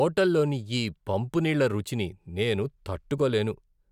హోటల్లోని ఈ పంపు నీళ్ల రుచిని నేను తట్టుకోలేను,